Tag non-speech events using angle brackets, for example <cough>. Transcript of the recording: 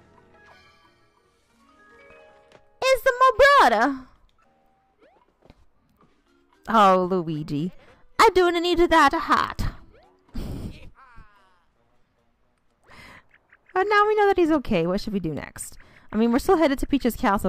It's my brother! Oh, Luigi. I don't need that hat. <laughs> but now we know that he's okay. What should we do next? I mean, we're still headed to Peach's castle,